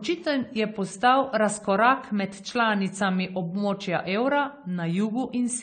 Očiten je postal razkorak med članicami območja evra na jugu in